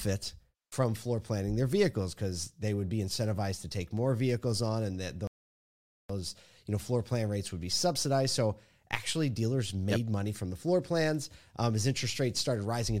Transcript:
from floor planning their vehicles because they would be incentivized to take more vehicles on and that those you know floor plan rates would be subsidized so actually dealers made yep. money from the floor plans um, as interest rates started rising in